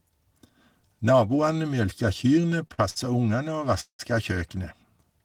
Naboane mjølka kyrne, passa ungane og vaska kjøkenet.